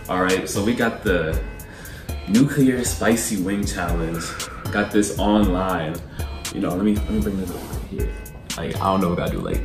All right, so we got the nuclear spicy wing challenge. Got this online. You know, let me let me bring this over here. Like I don't know what I do like